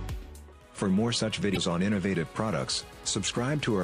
For more such videos on innovative products, subscribe to our